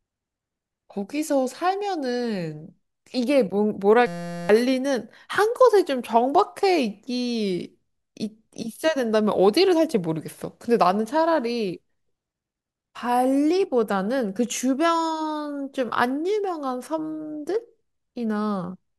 거기서 살면은 이게 뭐, 뭐랄까 발리는 한 곳에 좀 정박해 있기 있, 있어야 된다면 어디를 살지 모르겠어. 근데 나는 차라리 발리보다는 그 주변 좀 안 유명한 섬들이나